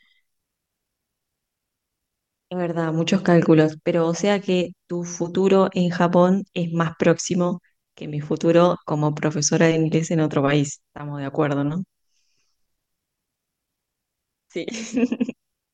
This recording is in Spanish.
Es verdad, muchos cálculos, pero o sea que tu futuro en Japón es más próximo que mi futuro como profesora de inglés en otro país. Estamos de acuerdo, ¿no? Sí.